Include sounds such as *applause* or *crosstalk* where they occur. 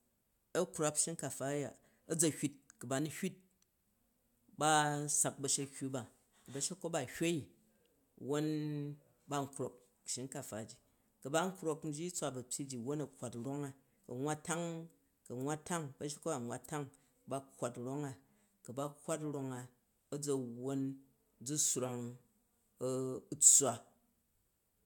a khrap shinkafa a ya ba drok a hyut ku ba nu hyut, ba sunk ba̱sahywu ba ku bushekkwot ba a hywoi won ban krok shinkafa ji, ku ban nkrok nji tswa bapyyi ji won ba kkwat langa, ku a nwwa tang, ku bashekkwat ba a nwwa tangi ba kkwat zong a, ku ba kkwar rong a, a ʒa wwon ʒu svorang *hesitation* u tswa